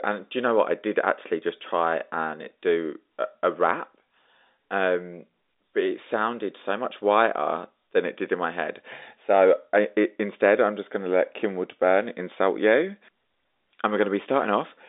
and do you know what? I did actually just try and do a, a rap, um, but it sounded so much whiter than it did in my head. So, I, it, instead, I'm just going to let Kim Woodburn insult you. And we're going to be starting off